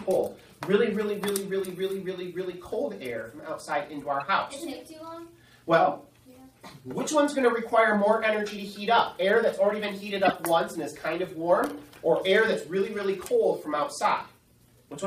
pull really, really, really, really, really, really, really cold air from outside into our house? Isn't it too long? Well, which one's going to require more energy to heat up? Air that's already been heated up once and is kind of warm, or air that's really, really cold from outside? Which